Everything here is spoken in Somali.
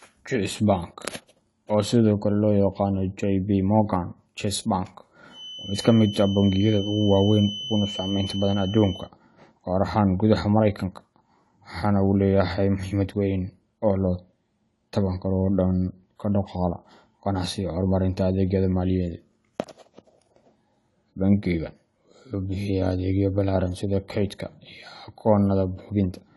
Chase Bank, oo sidoo kale loo yaqaan JPMorgan Chase Bank, waa mid ka mid ah bangiyada ugu waaweyn uguna saamaynta badan adduunka, gaar ahaan gudaha Maraykanka, waxaana uu leeyahay muhiimad weyn oo la taaban karo oo dhanka dhaqaalaha, ganacsiga, iyo horumarinta adeegyada maaliyadeed. Bangigan wuxuu bixiya adeegyo ballaaran sida kaydka iyo akoonnada hubinta,